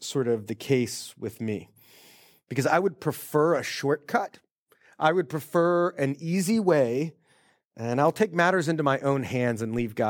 sort of the case with me because I would prefer a shortcut. I would prefer an easy way, and I'll take matters into my own hands and leave God